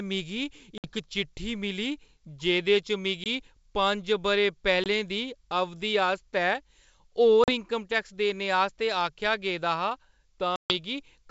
मिगी इक चिट्ठी मिली जेह्दे च मिगी पंज बʼरे पैह्‌लें दी अवधि आस्तै होर इन्कम टैक्स देने आस्तै आखेआ गेदा हा, तां मिगी